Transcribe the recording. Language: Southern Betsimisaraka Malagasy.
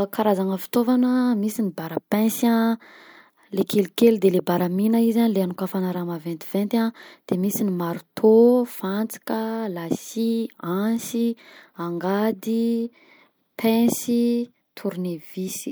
Karazagna fitaovana: misy ny barapinsa, le kelikely de le baramina izy le anokafagna raha maventiventy a, de misy ny maritô, fantsika, lasy, ansy, angady, pinsy, tornevisy.